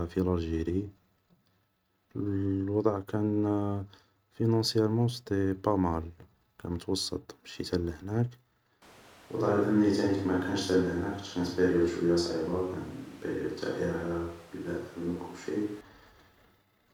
في لالجيري, و الوضع كان فينونسيارمون سيتي با مال, كان متوسط ماسي تا لهناك, الوضع الأمني مكانش تا هناك, خطش كانت باريود شوية صعيبة, كان باريود تاع إرهاب و اللا امن و كلشي,